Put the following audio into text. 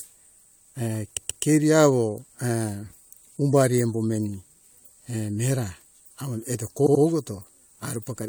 keriawo umbari embo meni mehera awo eto kogoto aru pokari